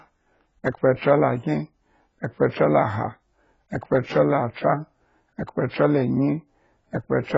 ekhpetra la kyen, ekhpetra laha, ekhpetra la atra, ekhpetra lanyi, ekhpetra